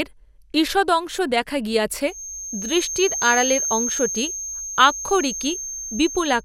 ঈষদংশ দেখা গিয়াছে দৃষ্টির আড়ালের অংশটি আক্ষরিকই বিপুলাকার